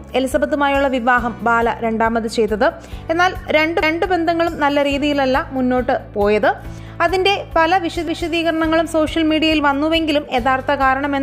എലിസബത്തുമായുള്ള വിവാഹം ബാല രണ്ടാമത് ചെയ്തത് എന്നാൽ രണ്ട് ബന്ധങ്ങളും നല്ല രീതിയിലല്ല മുന്നോട്ട് പോയത് അതിൻ്റെ പല വിശദീകരണങ്ങളും സോഷ്യൽ മീഡിയയിൽ വന്നുവെങ്കിലും യഥാർത്ഥ കാരണം